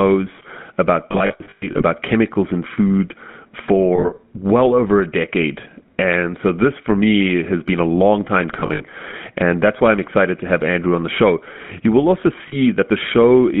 GMOs, about glyphosate, about chemicals in food for well over a decade and so this for me has been a long time coming. And that's why I'm excited to have Andrew on the show. You will also see that the show